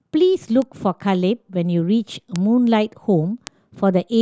please look for Caleb when you reach Moonlight Home for The